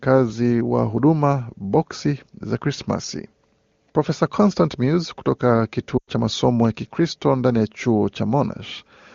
wafanyakazi wa huduma boksi za Krismasi. Profesa Constant Muse kutoka kituo cha masomo ya Kikristo ndani ya chuo cha Monash